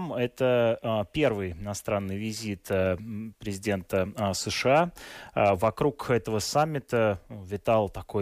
Это а, первый иностранный визит э, президента а, США. А, вокруг этого саммита витал такой